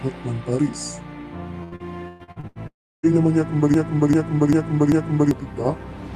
Hotman Paris. namanya kembali narkotika,